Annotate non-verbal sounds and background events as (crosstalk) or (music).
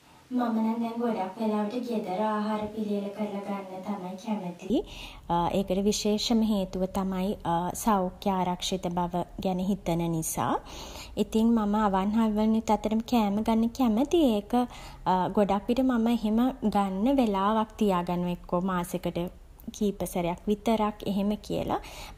මම නම් දැන් ගොඩක් වෙලාවට ගෙදර ආහාර පිළියෙළ කරල ගන්න තමයි කැමති. ඒකට විශේෂම හේතුව තමයි (hesitation) සෞඛ්‍යාරක්ෂිත බව (hesitation) ගැන හිතන නිසා. ඉතින් (hesitation) මම අවන්හල් වලිනුත් ඇත්තටම කෑම ගන්න කැමතියි. ඒක (hesitation) ගොඩක් විට මම එහෙම ගන්න වෙලාවක් තියා ගන්නවා. එක්කෝ මාසෙකට කීප සැරයක් විතරක් (hesitation) එහෙම කියලා.